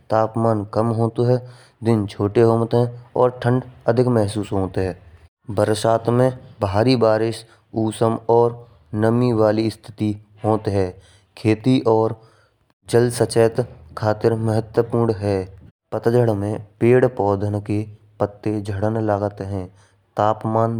तापमान कम होत हैं। दिन छोटे होत हैं और ठंड अधिक महसूस होत हैं। बरसात में भारी बारिश मौसम और नामी वाले स्थिति बहुत होत हैं। खेती और जल सचेत खातिर महत्वपूर्ण हैं। पतझड़ में पेड़ पौधों की पत्तियाँ झड़त लागत हैं। तापमान